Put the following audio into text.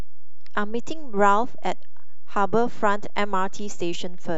I'm meeting Ralph at Harbour Front M R T Station